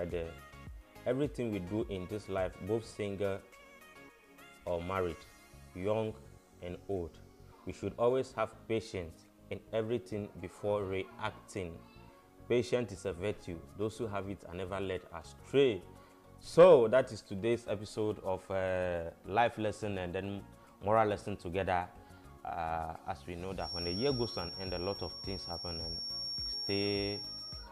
there. Everything we do in this life, both single or married, young and old, we should always have patience in everything before reacting. Patience is a virtue. Those who have it are never led astray. So that is today's episode of uh, life lesson and then moral lesson together. Uh, as we know that when the year goes on and a lot of things happen and stay